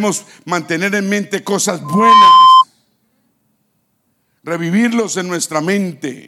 debemos mantener en mente cosas buenas, revivirlos en nuestra mente.